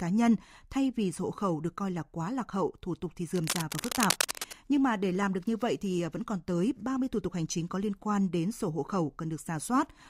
cá nhân thay vì sổ hộ khẩu được coi là quá lạc hậu, thủ tục thì dườm già và phức tạp. Nhưng mà để làm được như vậy thì à, vẫn còn tới 30 thủ tục hành chính có liên quan đến sổ hộ khẩu cần được được ra soát,